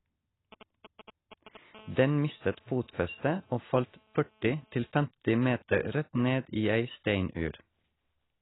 - Den mistet fotfestet og falt 40-50 meter rett ned i ei steinur.